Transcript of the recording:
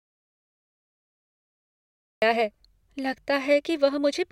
आया है। लगता है कि वह मुझे